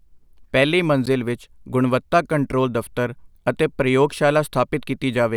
ਪਹਿਲੀ ਮੰਜ਼ਿਲ ਵਿੱਚ ਗੁਣਵੱਤਾ ਕੰਟਰੋਲ ਦਫ਼ਤਰ ਅਤੇ ਪ੍ਰਯੋਗਸ਼ਾਲਾ ਸਥਾਪਿਤ ਕੀਤੀ